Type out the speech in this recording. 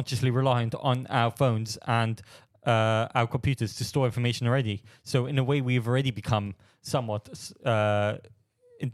reliant on our phones and uh, our computers to store information already. So in a way, we've already become somewhat. Uh, in,